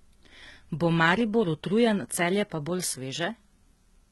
Bo Maribor utrujen, Celje pa bolj sveže?